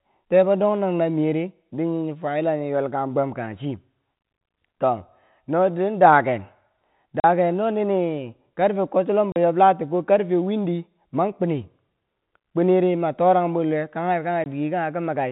kebo dong dong na miye ri di nyi fuwa yila nyi ywelkanghum gwam kanghe chii. to, no do daken, daken no ni ni karfe kwob chilombo yob lati ko karfe wiin di man kweni, kweni ri ma torang mor luwe kangheri kanghe dikero kanghe ki mikai